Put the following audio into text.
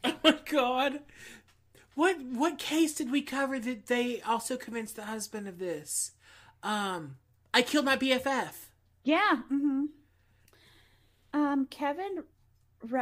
Oh my god. What what case did we cover that they also convinced the husband of this? Um I killed my BFF. Yeah. hmm Um Kevin